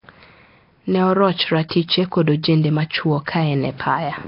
Ne oroch ratiche kod ojende ma chwo kaen epaya.